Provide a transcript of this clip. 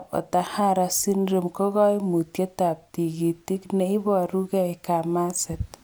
Ohtahara syndrome ko koimutitab tikitik neiborengei kamaset.